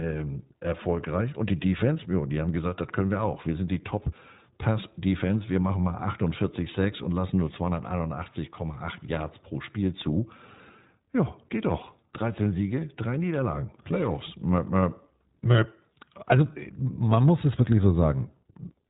äh, erfolgreich. Und die Defense, jo, die haben gesagt, das können wir auch. Wir sind die Top Pass Defense. Wir machen mal 48,6 und lassen nur 281,8 Yards pro Spiel zu. Ja, geht doch. 13 Siege, drei Niederlagen. Playoffs. Möp, möp. Möp. Also man muss es wirklich so sagen